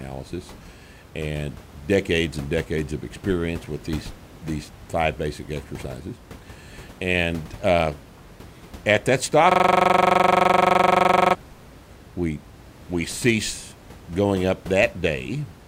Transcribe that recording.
analysis and decades and decades of experience with these these five basic exercises. And uh, at that stopping we we cease going up that day,